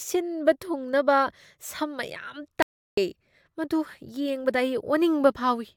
ꯁꯤꯟꯕ ꯊꯨꯡꯅꯗ ꯁꯝ ꯃꯌꯥꯝ ꯃꯗꯨ ꯌꯦꯡꯕꯗ ꯑꯩ ꯑꯣꯅꯤꯡꯕ ꯐꯥꯎꯏ꯫